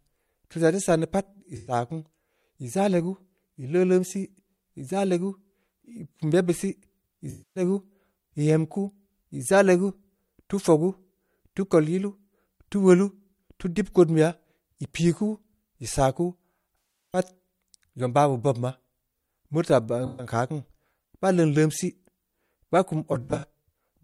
tuusaah ii teu san deu pat, ii saa kunu, ii zaa legu, ii leuleum sih, ii zaa legu, ii kum yebbeu sih, ii legu, ii em kuu, ii zaa legu, tuu fogu, teu kol yilu, teu wolu, teu dib kod beya, ii pii kuu, ii saa kuu, pat. zong baah be bobma. mueri ta baan-baan taa keu aah kin, baa leunleum sih, baa kum odbaa,